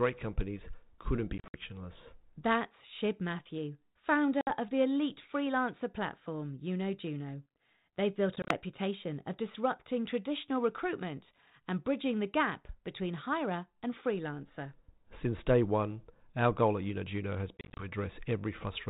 great companies couldn't be frictionless. That's Shib Matthew, founder of the elite freelancer platform, YunoJuno. They've built a reputation of disrupting traditional recruitment and bridging the gap between hirer and freelancer. Since day one, our goal at YunoJuno has been to address every frustration